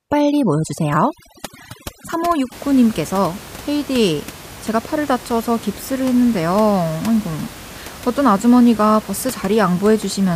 재빨리 모여주세요. 3569님께서 헤이디 제가 팔을 다쳐서 깁스를 했는데요. 아이고. 어떤 아주머니가 버스 자리 양보해